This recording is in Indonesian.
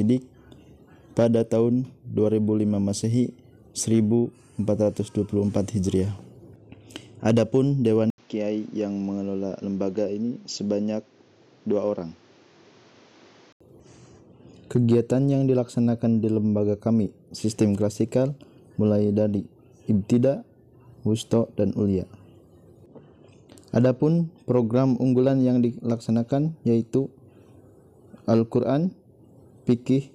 Sidik pada tahun 2005 Masehi 1424 Hijriah. Adapun dewan kiai yang mengelola lembaga ini sebanyak dua orang. Kegiatan yang dilaksanakan di lembaga kami, sistem klasikal mulai dari ibtida, wusto, dan ulia. Adapun program unggulan yang dilaksanakan yaitu Al-Quran, Fikih,